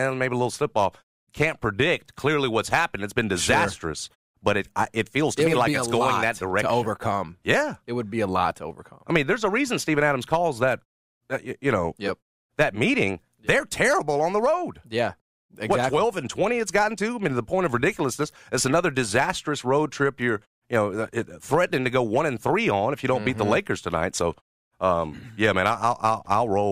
maybe a little slip off can't predict clearly what's happened. It's been disastrous, sure. but it I, it feels to it me like it's going that direction. To overcome, yeah, it would be a lot to overcome. I mean, there's a reason Steven Adams calls that, you, you know, yep. that meeting. Yep. They're terrible on the road. Yeah. Exactly. What twelve and twenty it's gotten to? I mean, to the point of ridiculousness. It's another disastrous road trip. You're, you know, uh, threatening to go one and three on if you don't mm-hmm. beat the mm-hmm. Lakers tonight. So, um, yeah, man, I'll, I'll, I'll roll